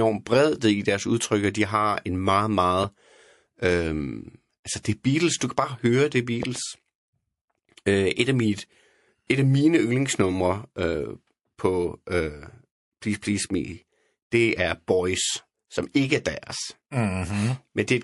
enorm bredde i deres udtryk, og de har en meget, meget... Øhm, altså, det er Beatles. Du kan bare høre, det er Beatles. Øh, et, af mit, et af mine yndlingsnumre øh, på øh, Please Please Me, det er Boys som ikke er deres. Mm-hmm. Men det er et